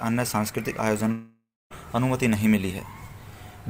अन्य सांस्कृतिक आयोजनों अनुमति नहीं मिली है